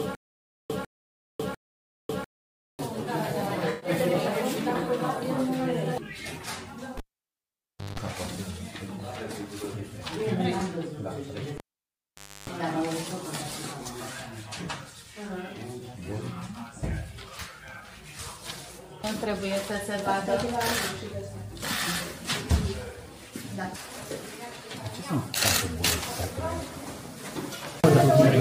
Da. Nu trebuie să se vadă. Da. Ce sunt?